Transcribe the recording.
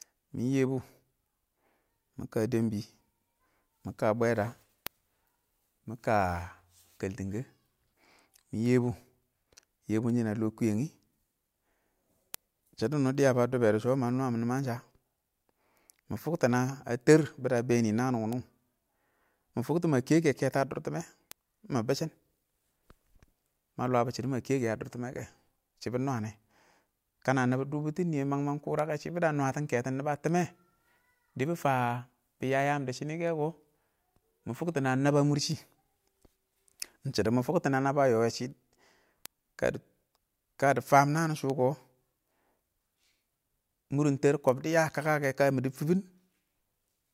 mɪn yebo mɪ kə dambi mɪn kə bweda mɪn kə kəltɪngɛ mɪn yebu yɛbʊn sɪn ə lo kuyengi shɪdo winʊ nɛ dɪyə ba dubbe dɪ shɔ wɛ ma nwam niman sha mɪ fuktu na a tar bir a beni naan wunʊ nɪ fokto ma keke keto a dʊr tɪmmɛ ɪng mə bisshin ma lwabɔ shɪdʊ ma keke a dʊr timine kɛ shibi nwanne, kana nə dubutin nɪyɛ mang mang kʊra rə shibə da nwa tɪn ketɪn niba ə tɪmmɛ dɪ bɪ fan bɪ ya yaan dɪ shini nɛ kɪ kɔ, mɪ fʊkto na ɪng nah a mʊr shɪ in shidɔ mʊ fʊktʊ ɪng nə nə ba yɔye shɪ ɪng kə dɪ faam naan shʊ kɔ murɪn tar kom dɪyə a kaka kə, ka ɪng mʊ dɪ fibin